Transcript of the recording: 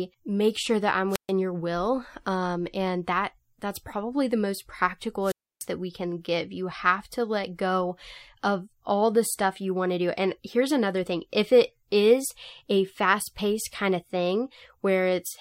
Make sure that I'm your will. Um, and that that's probably the most practical that we can give. You have to let go of all the stuff you want to do. And here's another thing. If it is a fast paced kind of thing where it's,